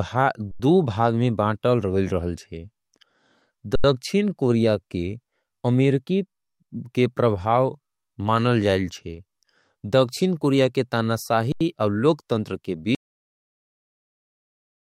बाद दो भाग में बाटल रहल छे। दक्षिण कोरिया के अमेरिकी के प्रभाव मानल जाए रहल छे। दक्षिण कोरिया तानाशाह के रूप